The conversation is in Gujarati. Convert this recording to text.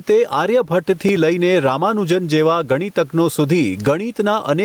રીતે આર્યભટ્ટથી લઈને રામાનુજન જેવા ગણિતજ્ઞો સુધી ગણિતના